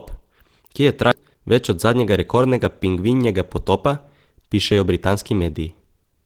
ki je trajal več od zadnjega rekordnega pingvinjega potopa, pišejo britanski mediji.